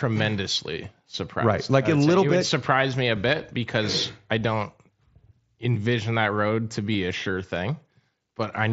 tremendously surprised. Right, like a little bit. It me a bit because I don't envision that road to be a sure thing, but I